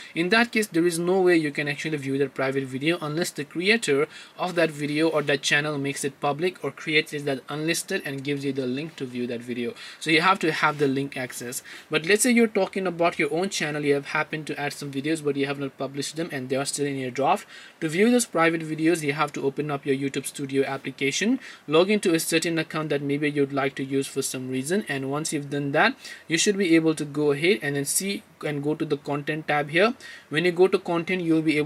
In that case, there is no way you can actually view that private video unless the creator of that video or that channel makes it public or creates that unlisted and gives you the link to view that video so you have to have the link access but let's say you're talking about your own channel you have happened to add some videos but you have not published them and they are still in your draft to view those private videos you have to open up your youtube studio application log into a certain account that maybe you'd like to use for some reason and once you've done that you should be able to go ahead and then see and go to the content tab here when you go to content you'll be able